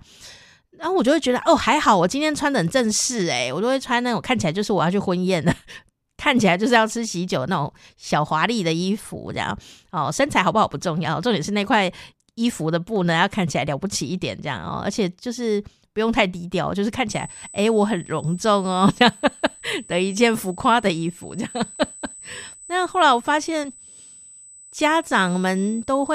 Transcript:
然后我就会觉得哦，还好我今天穿的很正式哎，我都会穿那种看起来就是我要去婚宴的，看起来就是要吃喜酒那种小华丽的衣服这样哦，身材好不好不重要，重点是那块衣服的布呢要看起来了不起一点这样哦，而且就是。不用太低调，就是看起来，哎，我很隆重哦，这 样的一件浮夸的衣服，这样。那后来我发现，家长们都